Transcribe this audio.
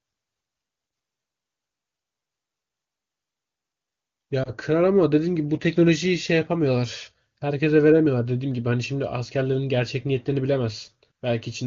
Ya kırar ama dediğim gibi bu teknolojiyi şey yapamıyorlar. Herkese veremiyorlar. Dediğim gibi hani şimdi askerlerin gerçek niyetlerini bilemezsin. Belki içinde